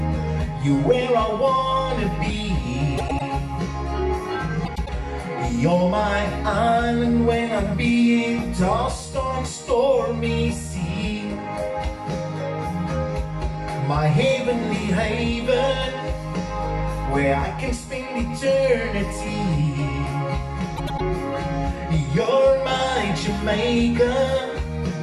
You're where I wanna be You're my island when I'm being tossed on stormy sea My heavenly haven Where I can spend eternity You're my Jamaica